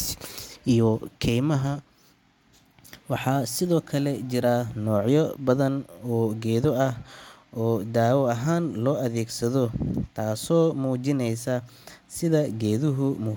iyo kaymaha. Waxaa sidoo kale jira noocyo badan oo geedo ah oo daawo ahaan loo adeegsado, taasoo muujinaysa sida geeduhu